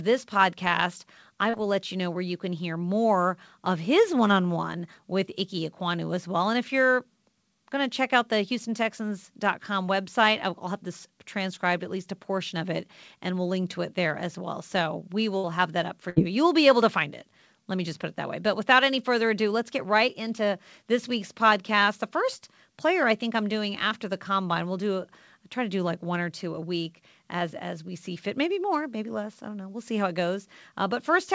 this podcast, I will let you know where you can hear more of his one on one with Ike Ekwonu as well. And if you're going to check out the HoustonTexans.com website. I'll have this transcribed, at least a portion of it, and we'll link to it there as well. So we will have that up for you. You'll be able to find it. Let me just put it that way. But without any further ado, let's get right into this week's podcast. The first player I think I'm doing after the combine, we'll do, I try to do like one or two a week as as we see fit. Maybe more, maybe less. I don't know. We'll see how it goes. Uh, but first,